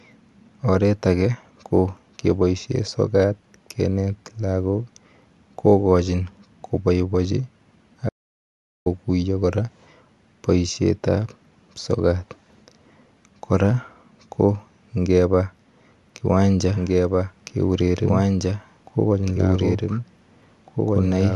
oret ake kokiboishen sokat kinet lagok kokochin koboibochi kokuyo koraa boishetab sokat, koraa ko ingepa kiwanja keureren kokochin lagok konai